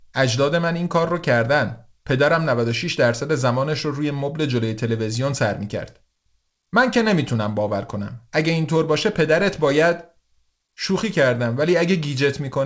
اجداد من این کار رو کردن پدرم 96 درصد زمانش رو روی مبل جلوی تلویزیون سر میکرد من که نمیتونم باور کنم اگه اینطور باشه پدرت باید شوخی کردم ولی اگه گیجت میکنه